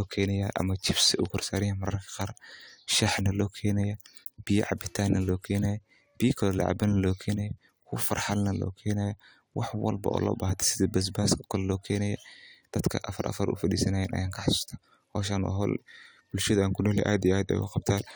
shah iyo biyo cabitaan dadka afarfara ufadistaan waa howl aad iyo aad